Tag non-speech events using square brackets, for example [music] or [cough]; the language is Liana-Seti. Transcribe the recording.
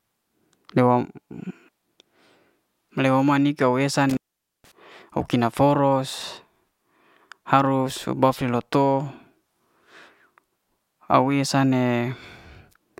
[hesitation] le leu ma nika wa esa oki na foros harus suba'fila to au'wia sa ne